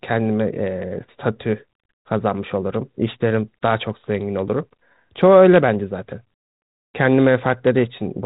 kendime eee, statü kazanmış olurum. İşlerim daha çok zengin olurum. Çoğu öyle bence zaten. Kendi menfaatleri için bu